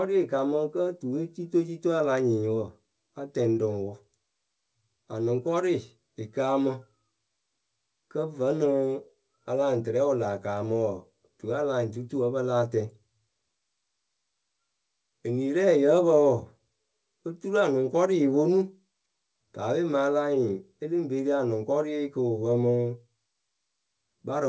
wɨ kamɨ kǝ́ tuwe citocito a la nyɩŋ wǝ, áa tɛŋ rɨ ŋwʊ Anʊŋkɔrɩɩ yɨ kaamɨ kǝ́ vǝ́nɨ a la nyɩŋ tɨrɛ wɨ laa kaamǝ wɔɔ, tuwe a la nyɩŋ tutu wǝ́ pɨ láa tɛŋ Enirɛɛ yǝ́ǝ pǝ wɔɔ oturu anʊŋkɔrɩɩ yɨ ponu Paape mɨŋ a la nyɩŋ e lɨ ŋ pe ri anʊŋkɔrɩɩ kɨ wɨ pǝ mɨ